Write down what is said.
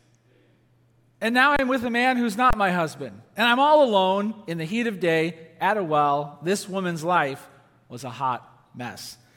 and now I'm with a man who's not my husband. And I'm all alone in the heat of day at a well. This woman's life was a hot mess.